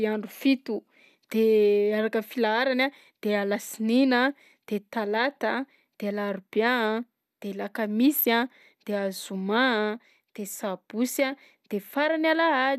andro fito, de araka filaharany a de: alasinina de talata de alarobia de lakamisy a de azoma de sabosy a de farany alahady.